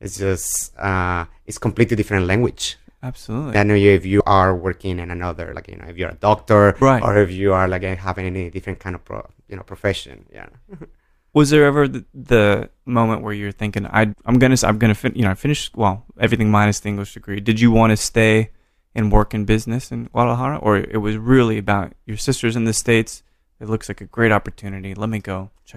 it's just uh, it's completely different language. Absolutely. you if you are working in another, like you know, if you're a doctor, right, or if you are like having any different kind of pro, you know profession. Yeah. Was there ever the, the moment where you're thinking, I, I'm gonna, I'm gonna, fin- you know, I finished well everything minus the English degree. Did you want to stay and work in business in Guadalajara, or it was really about your sisters in the states? It looks like a great opportunity. Let me go check